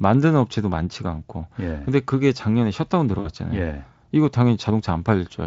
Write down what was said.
만드는 업체도 많지가 않고. 예. 근데 그게 작년에 셧다운 들어갔잖아요. 예. 이거 당연히 자동차 안 팔릴 줄